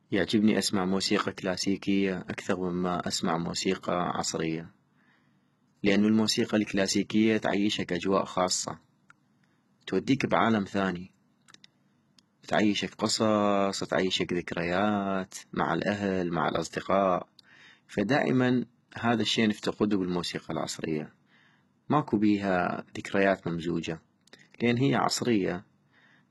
يعجبني اسمع موسيقى كلاسيكية اكثغ مما اسمع موسيقى عصرية - لانو الموسيقى الكلاسيكية تعيشك اجواء خاصة ، توديك بعالم ثاني، تعيشك قصص ، تعيشك ذكرياات، مع الاهل مع الاصدقاء، فدائما هذا الشي نفتقدو بالموسيقى العصرية ، ماكو بيها ذكريات ممزوجة، لين هي عصرية،